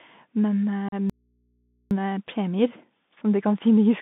Men sånne premier som du kan finne i